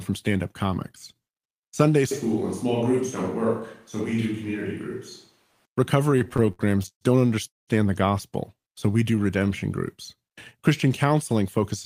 from stand up comics. Sunday school and small groups don't work, so we do community groups. Recovery programs don't understand the gospel, so we do redemption groups. Christian counseling focuses